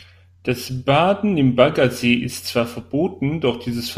Das Baden im Baggersee ist zwar verboten, doch dieses